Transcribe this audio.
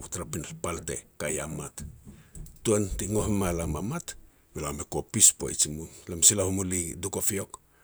tara pal te ka ia mat. Tuan ti ngoh me malam a mat, be lam e kopis poij i mum. Lam sila wal i Duke of York.